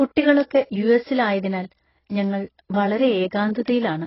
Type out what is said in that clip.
കുട്ടികളൊക്കെ യൂ.എസ്സില്‍ ആയതിനാല്‍ ഞങ്ങള്‍ വളരെ എകാന്തതയിലാണ്.